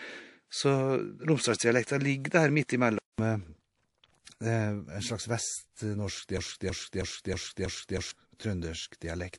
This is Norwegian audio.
Så Romsdals-dialekta ligger der midt i mellom v en slags vestnorsk trøndersk, dialekt.